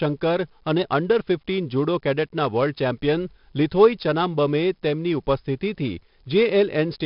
શંકર અને under fifteen judo કેડેટના world champion Linthoi ચનામ્બમે તેમની ઉપસ્થિતિથી જેએલએન